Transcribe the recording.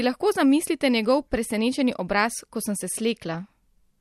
lahko zamislite njegov presenečeni obraz, ko sem se slekla?